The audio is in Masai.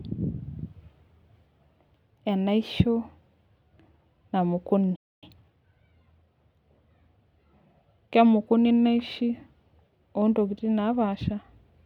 enaisho namukuni ,kemukuni inaishi ontokitin